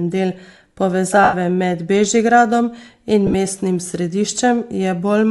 del povezave med Bežigradom in mestnim središčem, je bolj